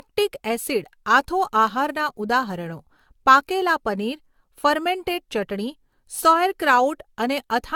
lactic acid આથો આહારના ઉદાહરણો પાકેલા પનીર, ફર્મેન્ટેડ ચટણી, સૌઍરક્રાઉટ અને